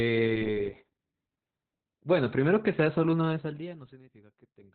Eh, bueno, primero que sea solo una vez al día no significa que tenga,